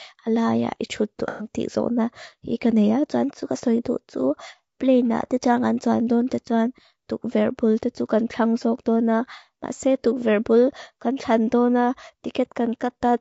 ala aya ichutu tiso na. Ikan ea, tsuan tsukasoi tutsu, pleina tijangan tsuandun, tsuan tuk verbul tijukan tlangsok dona. Mase tuk verbul kan tlandona, tiget kan kata